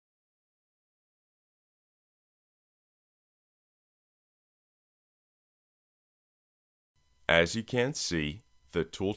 As you can see, the tooltip